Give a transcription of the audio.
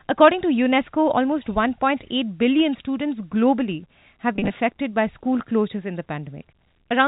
according to UNESCO, almost 1.8 billion students globally have been affected by school closures in the pandemic. Around